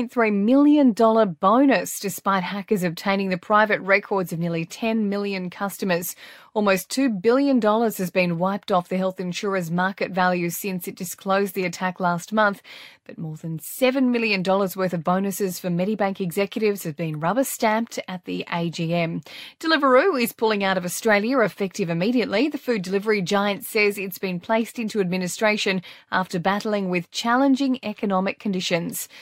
million bonus despite hackers obtaining the private records of nearly 10 million customers. Almost $2 billion has been wiped off the health insurer's market value since it disclosed the attack last month, but more than $7 million worth of bonuses for Medibank executives have been rubber stamped at the AGM. Deliveroo is pulling out of Australia effective immediately. The food delivery giant says it's been placed into administration after battling with challenging economic conditions.